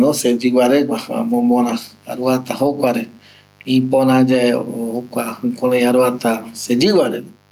yiva regaua